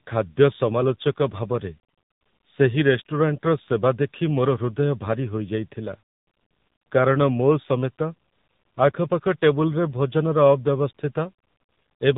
ଖାଦ୍ୟ ସମାଲୋଚକ ଭାବରେ, ସେହି ରେଷ୍ଟୁରାଣ୍ଟର ସେବା ଦେଖି ମୋର ହୃଦୟ ଭାରୀ ହୋଇଯାଇଥିଲା କାରଣ ମୋ ସମେତ ଆଖପାଖ ଟେବୁଲରେ ଭୋଜନର ଅବ୍ୟବସ୍ଥିତ ଏବଂ